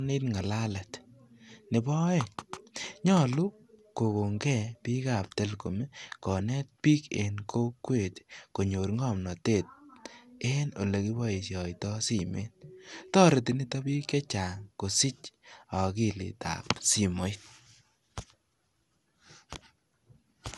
ngalalet. Nebo oeng' nyolu, kogong'e biik ab telcom konet biik en kokwet konyor ng'omnotet en olekiboisioito simet. Toreti nito biik chechang kosich okilit ab simoit.